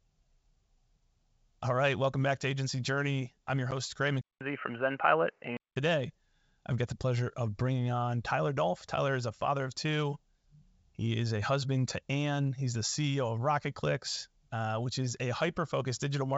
All right, welcome back to Agency Journey. I'm your host, Gray MacKenzie from Zen Pilot. And today I've got the pleasure of bringing on Tyler Dolph. Tyler is a father of two, he is a husband to Anne. He's the CEO of Rocket Clicks, uh, which is a hyper focused digital